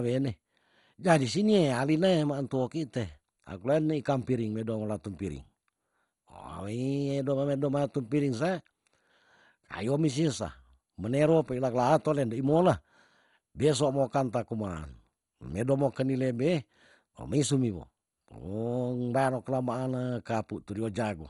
awawene jadi sinie alinee maentu okite agleni kampiring medong latung piring edomametdomaa tu piring sa kayomi sisa menero peila kela ato ne ndei mola beso mokanta kuman medo mokedi lebe ohmei sumiwo kong dano klamaane kapu tu dua jago